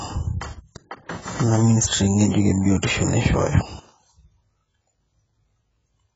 ina ministry ng'ejuk ebiotiosho naishooyo.